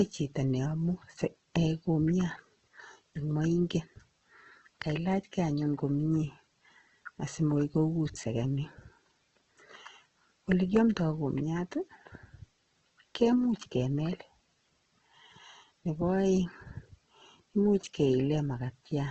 chito nenemu kumiat eng moinget, kailachikei anyuun komnye asimokoi kout sekemik. Ole kiamdoi kumiat komuch kemel . Nebo aeng imuch keile makatiat,